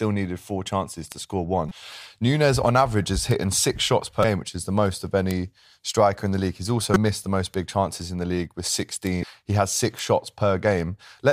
needed four chances to score one. Nunez, on average, is hitting six shots per game, which is the most of any striker in the league. He's also missed the most big chances in the league with 16. He has six shots per game. Let's